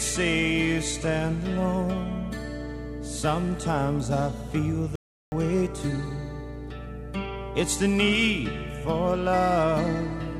say you stand alone. Sometimes I feel way too. It's the need for love